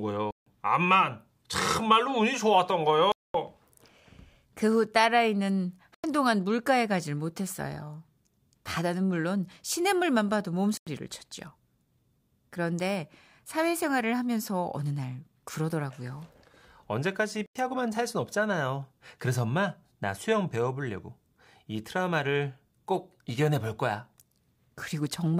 거요. 암만 참말로 운이 좋았던 거요. 그 후 딸아이는 한동안 물가에 가질 못했어요. 바다는 물론 시냇물만 봐도 몸서리를 쳤죠. 그런데 사회생활을 하면서 어느 날 그러더라고요. 언제까지 피하고만 살 순 없잖아요. 그래서 엄마, 나 수영 배워보려고. 이 트라우마를 꼭 이겨내 볼 거야. 그리고